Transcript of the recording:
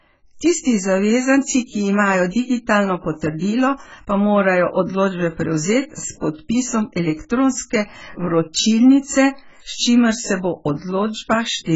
Tisti zavezanci, ki imajo digitalno potrdilo, pa morajo odločbe prevzeti s podpisom elektronske vročilnice, s čimer se bo odločba